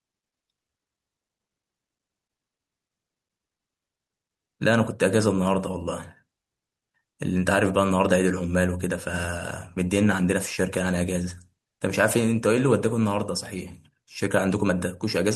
لا انا كنت اجازه النهارده والله اللي انت عارف بقى النهارده عيد العمال وكده فمدينا عندنا في الشركه يعني اجازه انت مش عارف إيه- انت ايه اللي وداكوا النهارده صحيح؟ الشركه عندكم ما ادتكوش